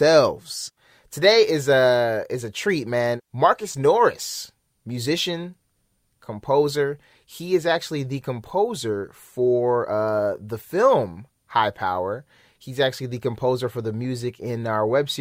themselves. Today is a is a treat, man. Marcus Norris, musician, composer. He is actually the composer for uh, the film High Power. He's actually the composer for the music in our web